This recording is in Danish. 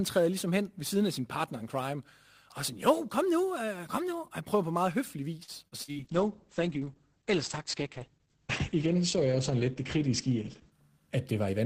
træder ligesom hen ved siden af sin partner in crime. Og sådan, jo, kom nu, øh, kom nu. Og jeg prøver på meget høflig vis at sige, no, thank you. Ellers tak skal jeg ikke have. Igen så jeg jo sådan lidt det kritiske i, at, at det var i